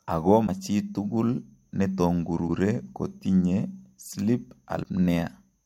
Ako chitugul netongurure kotinye sleep apnea